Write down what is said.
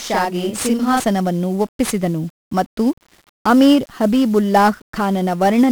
ಷಾಗೆ ಸಿಂಹಾಸನವನ್ನು ಒಪ್ಪಿಸಿದನು ಮತ್ತು ಅಮೀರ್ ಹಬೀಬುಲ್ಲಾಹ್ ಖಾನನ ವರ್ಣನೆಯ